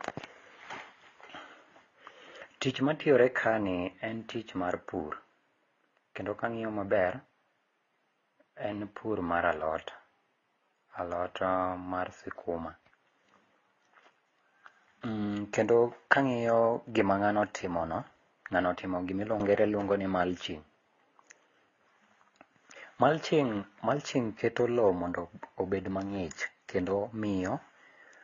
Tich matiyore kani en tich mar pur, kendo kang'iyo maber en pur mar alot, alot mar sikuma, kendo kang'iyo gima ng'ano otimono ng'ano otimo gima dhongere luongo ni mulching, mulching mulching keto lowo mondo obed mangi'ch kendo miyo,